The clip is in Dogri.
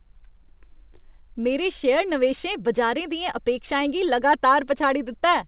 मेरे शेयर नवेशें बजारै दियें अपेक्षाएं गी लगातार पछाड़ी दित्ता ऐ।